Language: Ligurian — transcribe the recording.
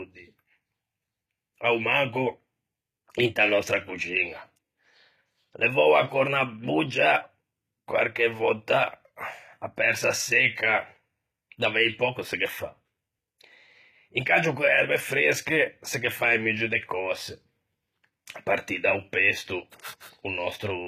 dî, a-o manco inta nòstra coxiña: levou a cornabuggia, quarche vòtta a persa secca, davei pöco se ghe fa. Incangio co-e erbe fresce se ghe fa un muggio de cöse, à partî da-o pesto, o nòstro